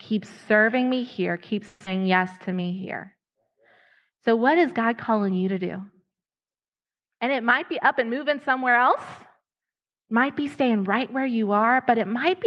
Keep serving me here. Keep saying yes to me here. So, what is God calling you to do? And it might be up and moving somewhere else, might be staying right where you are, but it might be